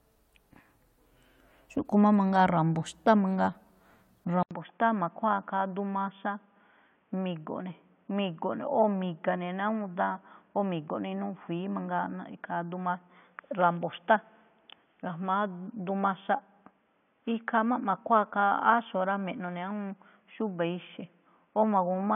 Xúꞌkho̱ má mangaa ra̱mbo̱ xtá mangaa, ra̱mbo̱ xtá ma̱khuáa khaa duun maxa, mi̱go̱ꞌ ne̱. Mi̱go̱ꞌ ne̱ o mi̱ga̱ ne̱ ná awúun daan o mi̱go̱ꞌ ne̱ inuu fui̱í mangaa naꞌ-ikhaa duun ma- ra̱mbo̱ xtá ga̱jma̱á duun maxaꞌ. Ikhaa má ma̱khuáa khaa áxo̱ rá, mi̱ꞌno̱ ne̱ awúun xúba̱ exi̱, o ma̱gu̱ma